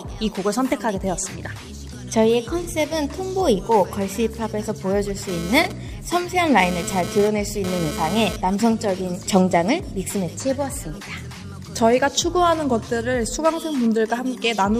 이 곡을 선택하게 되었습니다. 저희의 컨셉은 통보이고 걸스힙합에서 보여줄 수 있는 섬세한 라인을 잘 드러낼 수 있는 의상에 남성적인 정장을 믹스매치 해보았습니다. 저희가 추구하는 것들을 수강생 분들과 함께 나누고